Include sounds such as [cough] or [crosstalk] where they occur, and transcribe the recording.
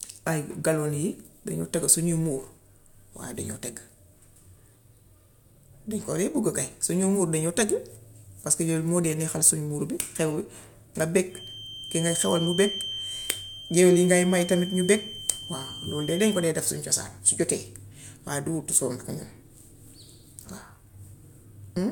[hesitation] ganun yi, dañoo tëgg su ñoo muur. Waaw dañoo tëgg. Duñ ko dee bugg kay. Su ñoo muur dañoo tëgg paska yooyu moo dee neexal suñu muur bi xewwi. Nga bég, ki ngay xewal mu bég, géwël yi ngay may tam ñu bég. Waaw loolu de dañ ko dee def suñ cosaan su jotee waaye du wuttusoo ndag ñun